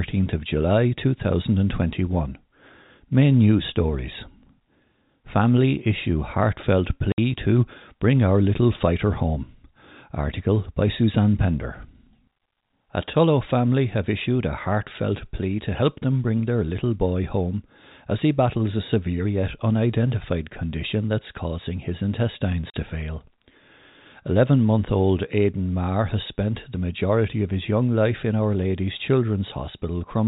13th of July 2021. Main news stories. Family issue heartfelt plea to Bring Our Little Fighter Home. Article by Suzanne Pender. A Tullow family have issued a heartfelt plea to help them bring their little boy home as he battles a severe yet unidentified condition that's causing his intestines to fail. 11 month old Aidan Marr has spent the majority of his young life in Our Lady's Children's Hospital, Crumlin,